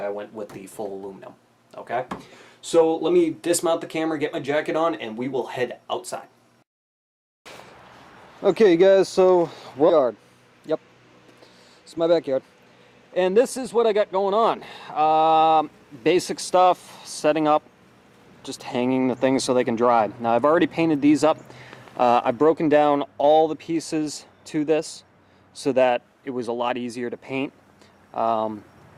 I went with the full aluminum. Okay, so let me dismount the camera, get my jacket on, and we will head outside. Okay, guys, so welcome backyard. Yep, it's my backyard. And this is what I got going on. Um, basic stuff, setting up, just hanging the things so they can dry. Now I've already painted these up. Uh, I've broken down all the pieces to this so that it was a lot easier to paint. Um,